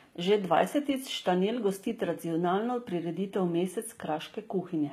Že dvajsetič Štanjel gosti tradicionalno prireditev Mesec kraške kuhinje.